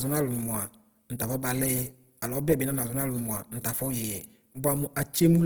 layɛ